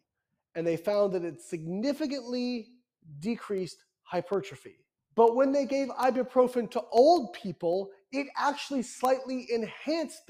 And they found that it significantly decreased hypertrophy. But when they gave ibuprofen to old people, it actually slightly enhanced